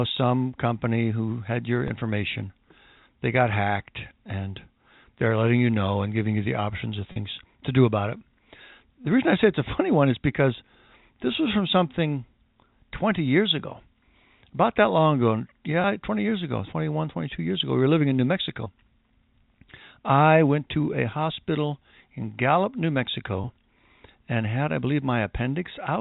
some company who had your information, they got hacked and they're letting you know and giving you the options of things to do about it. The reason I say it's a funny one is because this was from something 20 years ago. About that long ago, yeah, 20 years ago, 21, 22 years ago, we were living in New Mexico. I went to a hospital in Gallup, New Mexico, and had, I believe, my appendix